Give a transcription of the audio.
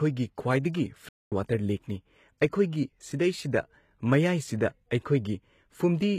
ꯑꯩꯈꯣꯏꯒꯤ ꯈ꯭ꯋꯥꯏꯗꯒꯤ ꯋꯥꯇꯔ ꯂꯦꯛꯅꯤ ꯑꯩꯈꯣꯏꯒꯤ ꯁꯤꯗꯩꯁꯤꯗ ꯃꯌꯥꯏꯁꯤꯗ ꯑꯩꯈꯣꯏꯒꯤ